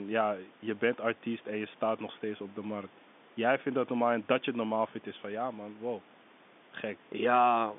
ja, je bent artiest en je staat nog steeds op de markt. Jij vindt dat normaal en dat je het normaal vindt is van, ja man, wow, gek. Ja,